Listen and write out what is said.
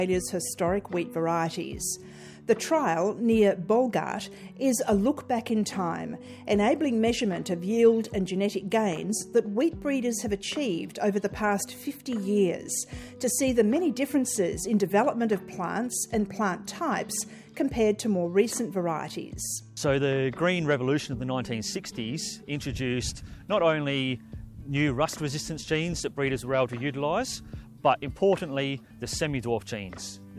historic wheat varieties. The trial near Bolgart is a look back in time, enabling measurement of yield and genetic gains that wheat breeders have achieved over the past 50 years to see the many differences in development of plants and plant types compared to more recent varieties. So, the Green Revolution of the 1960s introduced not only new rust resistance genes that breeders were able to utilise, but importantly, the semi-dwarf genes. The